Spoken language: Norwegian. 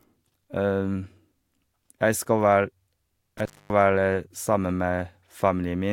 jeg skal vær være sammen med familien min...